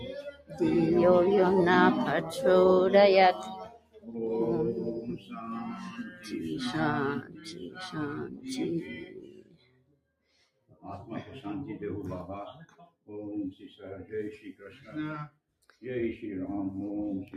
Diyo Yona Pachodayat Om Shanti Shanti Shanti Atma ko Shanti Dehu Baba Om Sri Jai Shri Krishna Jai Shri Ram Om Sri